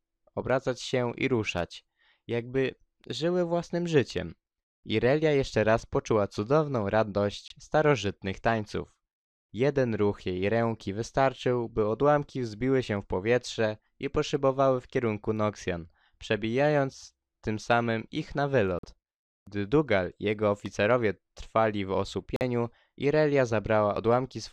obracać się i ruszać, jakby żyły własnym życiem. Irelia jeszcze raz poczuła cudowną radość starożytnych tańców. Jeden ruch jej ręki wystarczył, by odłamki wzbiły się w powietrze i poszybowały w kierunku Noxian, przebijając tym samym ich na wylot. Gdy Dugal i jego oficerowie trwali w osłupieniu, Irelia zabrała odłamki